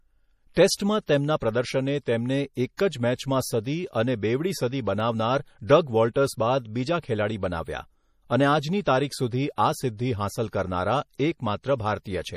ટેસ્ટમાં તેમના પ્રદર્શને તેમને એક જ મૅચમાં સદી અને બેવડી સદી બનાવનાર ડગ વૉલ્ટર્સ બાદ બીજા ખેલાડી બનાવ્યા અને આજની તારીખ સુધી આ સિદ્ધિ હાંસલ કરનારા એકમાત્ર ભારતીય છે.